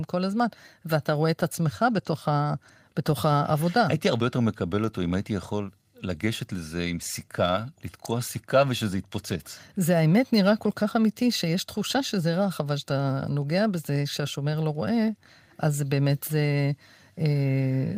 כל הזמן, ואתה רואה את עצמך בתוך, ה, בתוך העבודה. הייתי הרבה יותר מקבל אותו אם הייתי יכול לגשת לזה עם סיכה, לתקוע סיכה ושזה יתפוצץ. זה האמת נראה כל כך אמיתי, שיש תחושה שזה רך, אבל כשאתה נוגע בזה, כשהשומר לא רואה, אז באמת זה, אה,